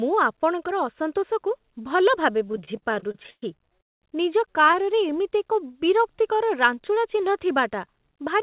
ମୁଁ ଆପଣଙ୍କର ଅସନ୍ତୋଷକୁ ଭଲ ଭାବେ ବୁଝିପାରୁଛି। ନିଜ କାର୍‌ରେ ଏମିତି ଏକ ବିରକ୍ତିକର ରାଞ୍ଚୁଡ଼ା ଚିହ୍ନ ଥିବାଟା ଭାରି